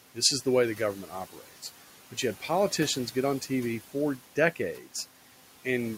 This is the way the government operates but you had politicians get on TV for decades and